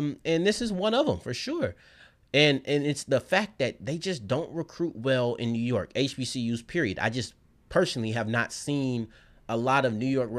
and this is one of them for sure. And and it's the fact that they just don't recruit well in New York HBCUs. Period. I just personally have not seen a lot of New York